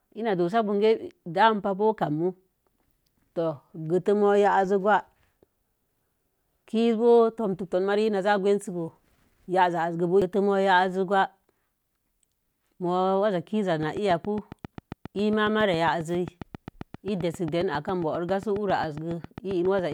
ina doosa bonge daamə pa boo, kammu. To gətə moo ya'azə gwa, kiz boo tom tok ton mari ina zaa gwensə bo ya'za az gə bo etə moo ya'azə gwa moo waza kuzaz na iya pu, i man mariya ya'azəi i de̱sək den akan bo̱rə ga sə ura azgə ii in waza